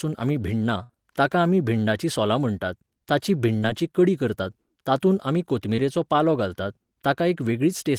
आमी भिण्णां, ताका आमी भिंडाचीं सोलां म्हणटात, तांची भिण्णांची कडी करतात, तातूंत आमी कोथमिरेचो पालो घालतात, ताका एक वेगळीच टेस्ट